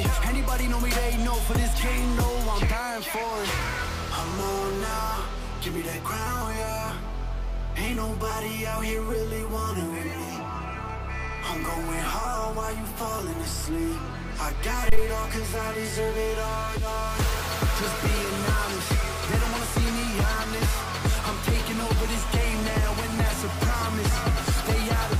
Anybody know me, they know. For this game, no, I'm dying for it. I'm on now. Give me that crown, yeah Ain't nobody out here really wanting me I'm going hard while you falling asleep I got it all cause I deserve it all, all. Just being honest They don't wanna see me honest I'm taking over this game now and that's a promise They out of